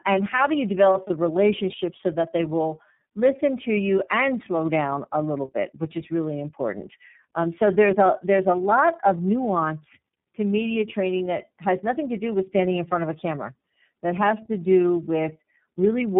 and how do you develop the relationship so that they will listen to you and slow down a little bit, which is really important. Um, so there's a there's a lot of nuance to media training that has nothing to do with standing in front of a camera, that has to do with really